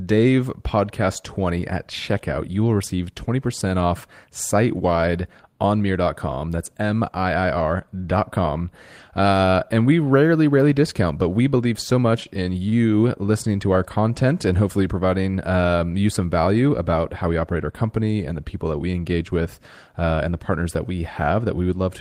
DAVEPODCAST20 at checkout, you will receive 20% off site wide onmir.com. That's M I I R.com. Uh, and we rarely, rarely discount, but we believe so much in you listening to our content and hopefully providing um, you some value about how we operate our company and the people that we engage with uh, and the partners that we have that we would love